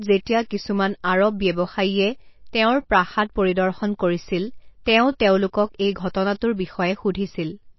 যেতিয়া কিছুমান আৰৱ ব্যৱসায়ীয়ে তেওঁৰ প্ৰাসাদ পৰিদৰ্শন কৰিছিল, তেওঁ তেওঁলোকক এই ঘটনাটোৰ বিষয়ে সুধিছিল।